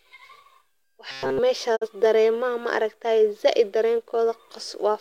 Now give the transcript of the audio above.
waxa meshaas daremaha maaragtaaye zaid dareenkoda wa